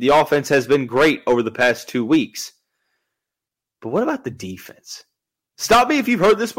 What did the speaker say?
the offense has been great over the past two weeks. But what about the defense? Stop me if you've heard this